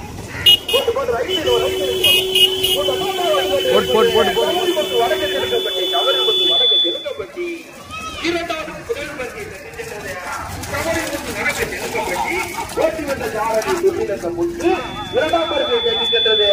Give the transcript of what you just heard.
போட்டு போட்டு போட்டு இரண்டாம் பரிசை சென்றது